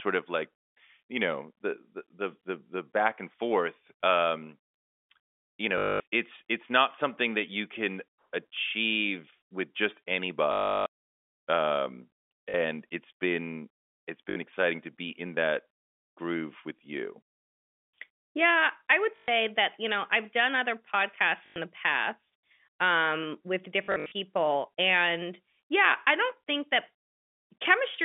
sort of like you know the the the the, back and forth. Um, you know, it's it's it's not something that you can achieve with just anybody. Um, and it's been it's been exciting to be in that groove with you. Yeah, I would say that, you know, I've done other podcasts in the past um, with different people. And yeah, I don't think that chemistry